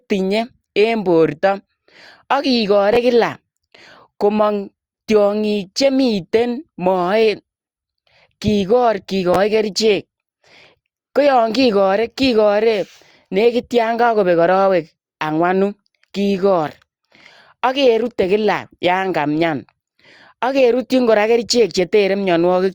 tinyei en borto agigarei kila komaang tiangiik che miten moet kigoor kigaai kercheek koyaan kigare nekiit yaan kakobeek aroweek angwanuu agerutee kila yaan kamiani agerutyiin kora kercheek che terei mianwagik